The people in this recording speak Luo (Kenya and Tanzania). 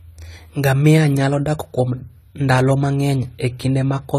Ngamia nyalo dak kuom ndalo mang'eny e kinde ma koth